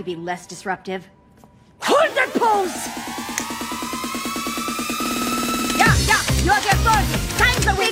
be less disruptive. Hold that pose!